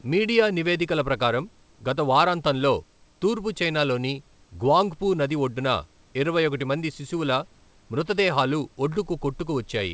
Media నివేదికల ప్రకారం, గత వారాంతంలో తూర్పు చైనాలోని గ్వాంగ్ఫు నది ఒడ్డున ఇరవై ఒకటి మంది శిశువుల మృతదేహాలు ఒడ్డుకు కొట్టుకు వచ్చాయి.